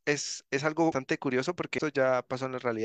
es, es algo bastante curioso porque esto ya pasó en la realidad,